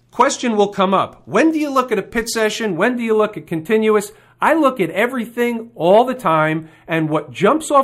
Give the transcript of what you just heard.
Question will come up. When do you look at a pit session? When do you look at continuous? I look at everything all the time, and what jumps off